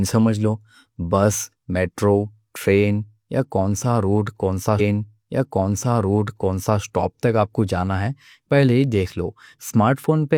سمجھ لو۔ میٹرو، ٹرین یا کونسا روٹ کونسا سٹاپ تک آپ کوں جانا ہے پہلے ہی دیکھ لو۔ سمارٹ فون پر